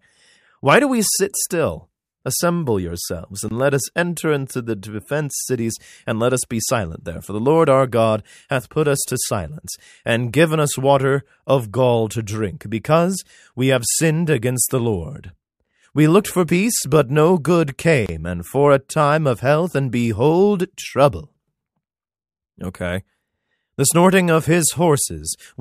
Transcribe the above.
Why do we sit still? Assemble yourselves, and let us enter into the defence cities, and let us be silent there. For the Lord our God hath put us to silence, and given us water of gall to drink, because we have sinned against the Lord. We looked for peace, but no good came, and for a time of health, and behold, trouble. Okay. The snorting of his horses